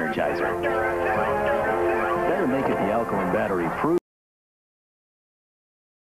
Energizer. Better make it the alkaline battery proven